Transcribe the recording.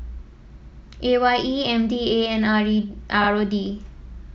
A Y E M D A and R R O D